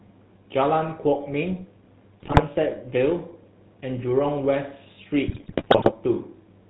Jalan Kwok Min Sunset Vale and Jurong West Street Forty Two